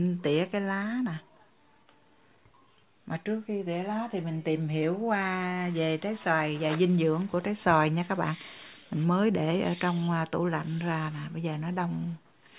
định tỉa cái lá nè mà trước khi tỉa lá thì mình tìm hiểu qua về trái xoài và dinh dưỡng của trái xoài nha các bạn mới để ở trong à, tủ lạnh ra nè bây giờ nó đông